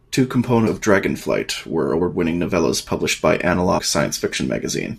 Two components of "Dragonflight" were award-winning novellas published by "Analog" science fiction magazine.